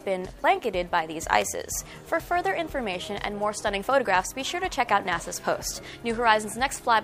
been blanketed by these ices. For further information and more stunning photographs, be sure to check out NASA's post. New Horizons' next flyby